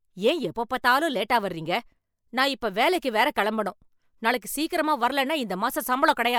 ஏன் எப்பப் பாத்தாலும் லேட்டா வர்றீங்க? நான் இப்ப வேலைக்கு வேற கெளம்பணும்! நாளைக்கு சீக்கிரமா வர்லெனா இந்த மாசம் சம்பளம் கிடையாது.